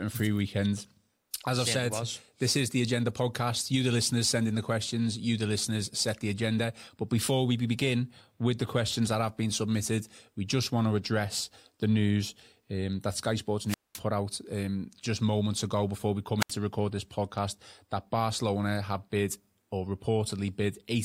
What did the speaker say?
free weekend. As I've said, this is the Agenda podcast. You, the listeners, send in the questions. You, the listeners, set the agenda. But before we begin with the questions that have been submitted, we just want to address the news um, that Sky Sports put out um, just moments ago before we come to record this podcast that Barcelona have bid or reportedly bid